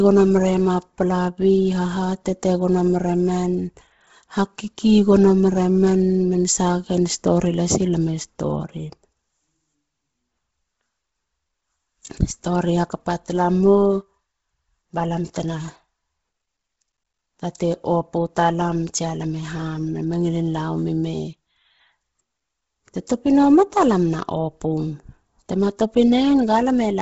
gono mereyema palabi. hahatete gono meremen hakiki gono meremen. man sahaken story lasilam e storim. stori hakapa talamo. balam tena ta te opu talam tsia lam e ham. lam e ngilin la wami me. te topi no mata lam na opum. tema topi neien ga lame